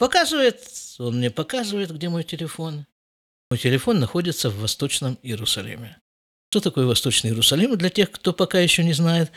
показывает, он мне показывает, где мой телефон. Мой телефон находится в Восточном Иерусалиме. Что такое Восточный Иерусалим? Для тех, кто пока еще не знает,